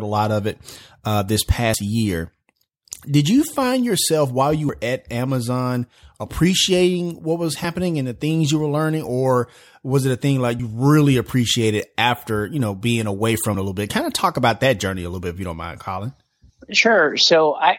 a lot of it uh, this past year. Did you find yourself while you were at Amazon appreciating what was happening and the things you were learning, or was it a thing like you really appreciated after you know being away from a little bit? Kind of talk about that journey a little bit, if you don't mind, Colin. Sure. So I,